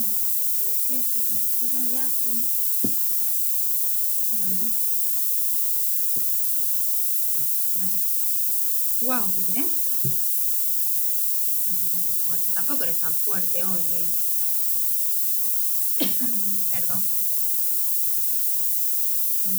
es, porque sí, les doy así. Ya bien. Vale. Wow, si quieres. Ah, tampoco es tan fuerte. Tampoco eres tan fuerte, oye. Perdón. Vamos